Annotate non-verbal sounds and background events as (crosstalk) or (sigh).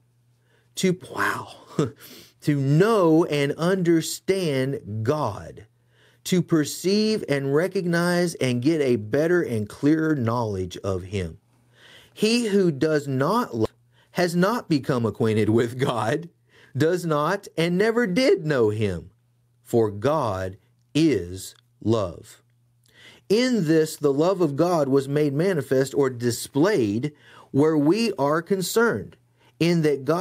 To wow, (laughs) to know and understand God. To perceive and recognize and get a better and clearer knowledge of Him. He who does not love has not become acquainted with God, does not and never did know Him for God is love. In this, the love of God was made manifest or displayed where we are concerned, in that